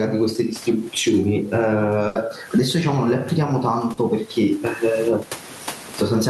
di queste distribuzioni, eh, adesso diciamo non le applichiamo tanto perché eh, sostanzialmente